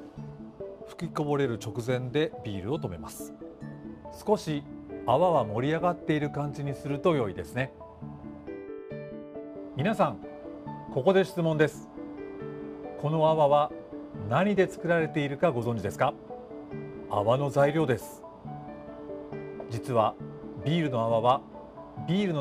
吹きこぼれる直前でビールを止めます少し泡は盛り上がっている感じにすると良いですね皆さんここで質問ですこの泡は何で作られているかご存知ですか泡の材料です実はビールの泡はビールの